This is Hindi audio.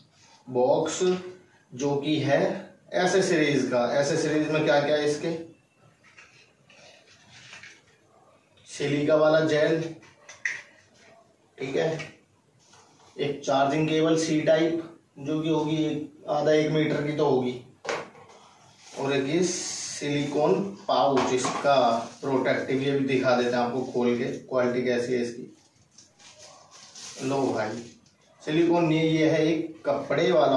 बॉक्स जो कि है ऐसे सीरीज का ऐसे सीरीज में क्या क्या है इसके सिलिका वाला जेल ठीक है एक चार्जिंग केबल सी टाइप जो कि होगी एक आधा एक मीटर की तो होगी और एक ये सिलिकॉन पाउच इसका प्रोटेक्टिव ये भी दिखा देते हैं आपको खोल के क्वालिटी कैसी है इसकी लो भाई सिलिकॉन ये ये है एक कपड़े वाला